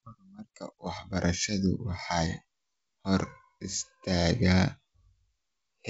Horumarka waxbarashada waxaa hor istaaga